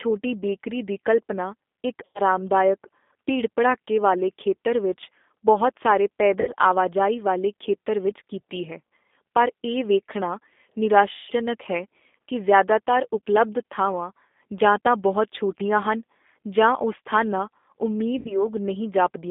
ਛੋਟੀ ਬੇਕਰੀ ਦੀ ਕਲਪਨਾ ਇੱਕ ਆਰਾਮਦਾਇਕ, ਭੀੜ ਭੜੱਕੇ ਵਾਲੇ ਖੇਤਰ ਵਿੱਚ ਬਹੁਤ ਸਾਰੇ ਪੈਦਲ ਆਵਾਜਾਈ ਵਾਲੇ ਖੇਤਰ ਵਿੱਚ ਕੀਤੀ ਹੈ, ਪਰ ਇਹ ਵੇਖਣਾ ਨਿਰਾਸ਼ਾਜਨਕ ਹੈ ਕਿ ਜ਼ਿਆਦਾਤਰ ਉਪਲਬਧ ਥਾਂਵਾਂ ਜਾਂ ਤਾਂ ਬਹੁਤ ਛੋਟੀਆਂ ਹਨ ਜਾਂ ਉਹ ਸਥਾਨਾਂ ਉਮੀਦਯੋਗ ਨਹੀਂ ਜਾਪਦੀਆਂ